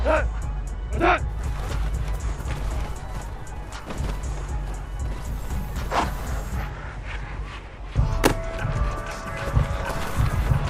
三